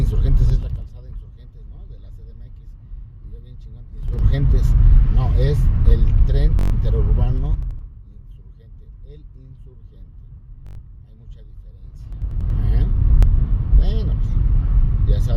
insurgentes es la calzada insurgentes, ¿no? De la CDMX. Y yo bien chingón, insurgentes. No, es el tren interurbano insurgente. El insurgente. Hay mucha diferencia. ¿eh? Bueno, pues, ya sabes,